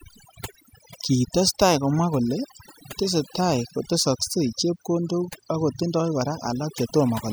Kitestai komwa kole tesetai kotesaksei chepkondok akotindoi kora alak chetomo